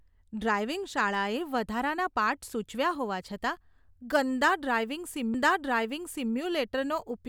driving શાળાએ વધારાના પાઠ સૂચવ્યા હોવા છતાં, ગંદા ડ્રાઈવિંગ સિમ્યુલેટરનો